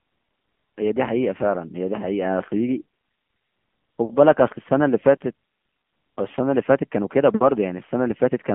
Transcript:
هي دي حقيقه فعلا هي دي حقيقه اصل بيجي خد بالك اصل السنه اللي فاتت السنه اللي فاتت كانوا كده برضه يعني السنه اللي فاتت